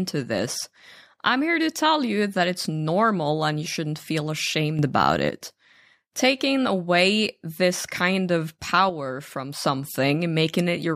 into this, I'm here to tell you that it's normal and you shouldn't feel ashamed about it. Taking away this kind of power from something and making it your